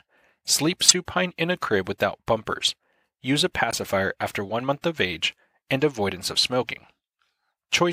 sleep supine in a crib without bumpers, use a pacifier after one month of age, and avoidance of smoking. Choice